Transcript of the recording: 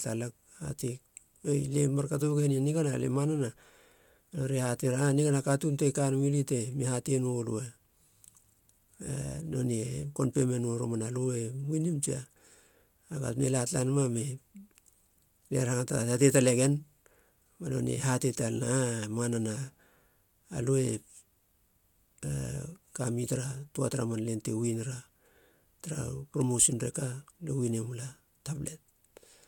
tala, oi lia markato uageni nigana ne manana. Ba nori e hater, ah nigana, a katuun te ka nama ili temi hate nolö. Alö nonei konpene nou romana lue uinim tsia. Ba katuun e latala nama me rangata talana balie hate talegen ba nonei e hate talana. Ah e manana alue kama tara toa tara man len te uin lila tara promosin rekan lue uine mula tablet